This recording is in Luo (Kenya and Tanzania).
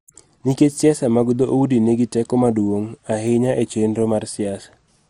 Nikech siasa mag dho udi nigi teko maduong� ahinya e chenro mar siasa.